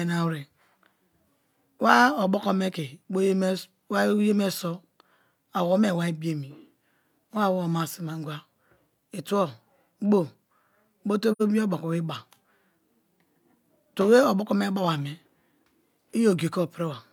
yana were, wa oboko me ke bo ye me so awonac wari bo emi, wa awome ma sin ba inga itubo bo te bo mi obokome ba tubo be oboko me baba me i ogiye ke ipiriba,